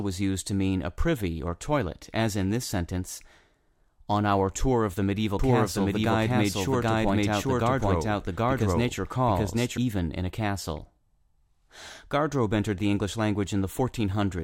was used to mean a privy or toilet, as in this sentence On our tour of the medieval castle, the guide made sure to point out the garderobe, because nature calls, even in a castle. Garderobe entered the English language in the 1400s